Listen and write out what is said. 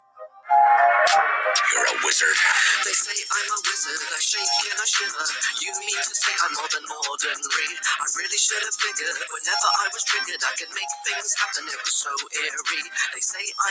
wizard, I shake and I shiver. You mean to say I'm more than ordinary? I really should have figured whenever I was triggered, I could make things happen. It was so eerie. They say I'm